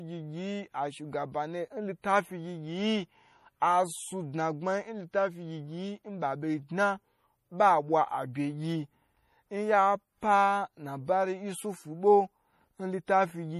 gyi gyi yi, ashugabane nlitfi gyi gyi yi asu dna gbmayi n litifi gyi gyi n ba bei dna ba bwa abye gyi nya pa nabali, n yusufu bo n litifi gyi